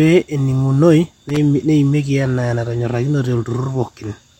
pee ening'unoi neimieki enaa enatonyorakinote olturrur pooki